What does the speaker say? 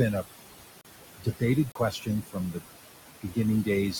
been a debated question from the beginning days